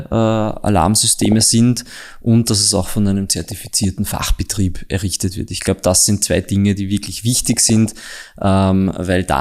äh, Alarmsysteme sind und dass es auch von einem zertifizierten Fachbetrieb errichtet wird. Ich glaube, das sind zwei Dinge, die wirklich wichtig sind, ähm, weil